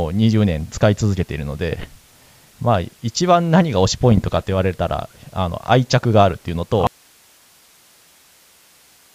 う20年使い続けているので、まあ、一番何が推しポイントかって言われたらあの愛着があるっていうのと